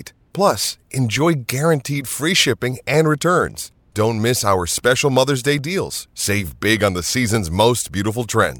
Plus, enjoy guaranteed free shipping and returns. Don't miss our special Mother's Day deals. Save big on the season's most beautiful trends.